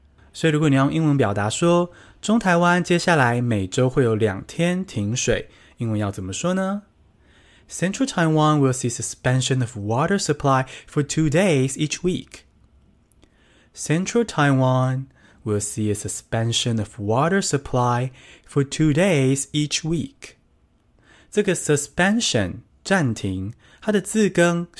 所以，如果你用英文表达说中台湾接下来每周会有两天停水，英文要怎么说呢？Central Taiwan will see suspension of water supply for two days each week. central Taiwan will see a suspension of water supply for two days each week。这个 suspension 暂停，它的字根